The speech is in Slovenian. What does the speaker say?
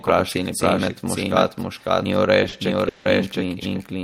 moko, pecilni prašek, cimet, muškatni orešček in klinčke.